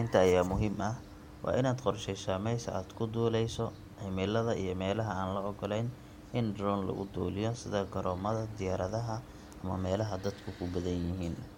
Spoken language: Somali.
ayaa muhiim ah. Waa inaad qorsheysaa meesha aad ku duuleyso, cimilada, iyo meelaha aan la ogoleyn in drone lagu duulo, sida garoomada diyaaradaha ama meelaha dadku ku badan yihiin.